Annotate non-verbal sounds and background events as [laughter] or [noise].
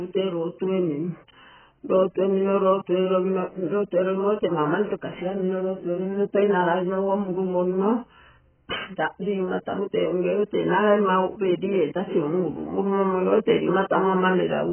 egu tee lotue min, lotu emino lotu erogino, lotu erogimogo te maumani tokasiga toi nagainogo murumonno [noise] ta ligomma tamu tee nagai mau ready etasi unurugu murumommoi ogo tee ligomma tamu ama meragugai